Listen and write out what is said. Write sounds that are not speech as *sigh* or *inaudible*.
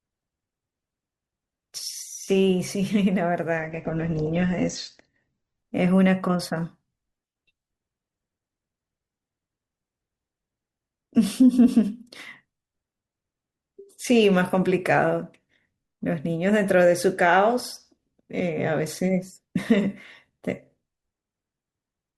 Sí, sí, *laughs* la verdad que con los niños es, es una cosa. *laughs* Sí, más complicado. Los niños dentro de su caos, eh, a veces. *laughs* te-